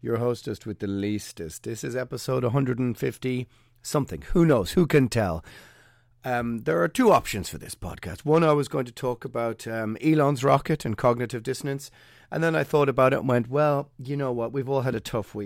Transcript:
your hostess with the leastest. This is episode 150 something. Who knows? Who can tell? Um, there are two options for this podcast. One, I was going to talk about um, Elon's rocket and cognitive dissonance. And then I thought about it and went, well, you know what? We've all had a tough